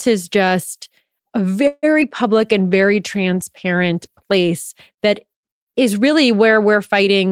is just a very public and very transparent place that is really where we're fighting